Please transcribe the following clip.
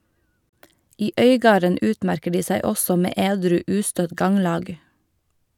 I Øygarden utmerker de seg også med edru ustøtt ganglag.